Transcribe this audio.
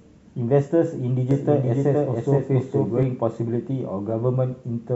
investors in digital assets also face the growing possibility of government